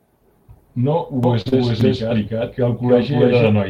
No us he explicat que el col·legi era de